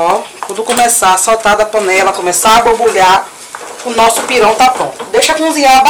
Ó, quando começar a soltar da panela, começar a borbulhar, o nosso pirão tá pronto. Deixa cozinhar